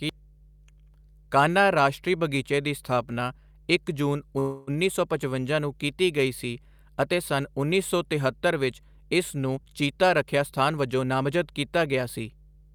ਕਾਨ੍ਹਾ ਰਾਸ਼ਟਰੀ ਬਗ਼ੀਚੇ ਦੀ ਸਥਾਪਨਾ ਇੱਕ ਜੂਨ ਉੱਨੀ ਸੌ ਪਚਵੰਜਾ ਨੂੰ ਕੀਤੀ ਗਈ ਸੀ ਅਤੇ ਸੰਨ ਉੱਨੀ ਸੌ ਤਿਹੱਤਰ ਵਿੱਚ ਇਸ ਨੂੰ ਚੀਤਾ ਰੱਖਿਆ ਸਥਾਨ ਵਜੋਂ ਨਾਮਜ਼ਦ ਕੀਤਾ ਗਿਆ ਸੀ।